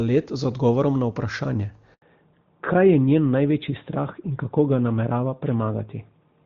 led z odgovorom na vprašanje, kaj je njen največji strah in kako ga namerava premagati.